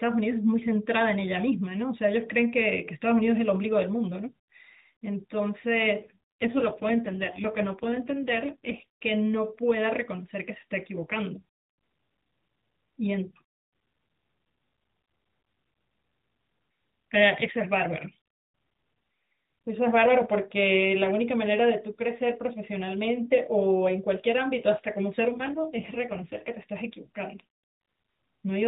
Estados Unidos es muy centrada en ella misma, ¿no? O sea, ellos creen que, que Estados Unidos es el ombligo del mundo, ¿no? Entonces, eso lo puedo entender. Lo que no puedo entender es que no pueda reconocer que se está equivocando. Y en- eh, eso es bárbaro. Eso es bárbaro porque la única manera de tú crecer profesionalmente o en cualquier ámbito, hasta como ser humano, es reconocer que te estás equivocando. No hay